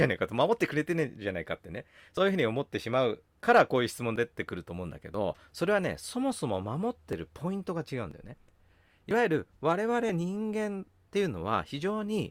ゃねえかと、守ってくれてねえじゃないかってね、そういうふうに思ってしまうからこういう質問出てくると思うんだけど、それはね、そもそも守ってるポイントが違うんだよね。いわゆる我々人間っていうのは非常に